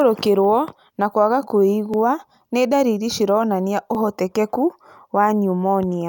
Gũthiũrũrũkĩrũo na kwaga kwĩigua nĩ ndariri cironania ũhotekeku wa pneumonia.